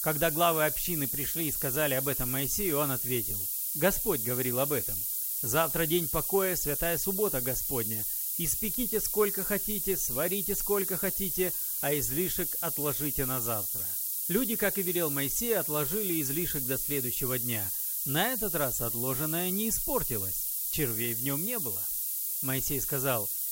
Когда главы общины пришли и сказали об этом Моисею, он ответил. «Господь говорил об этом. Завтра день покоя, святая суббота Господня. Испеките сколько хотите, сварите сколько хотите, а излишек отложите на завтра». Люди, как и велел Моисей, отложили излишек до следующего дня. На этот раз отложенное не испортилось, червей в нем не было. Моисей сказал,